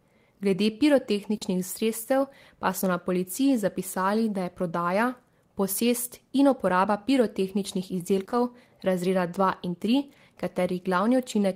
Glede pirotehničnih sredstev pa so na policiji zapisali, da je prodaja, posest in uporaba pirotehničnih izdelkov, razreda dva in tri, katerih glavni učinek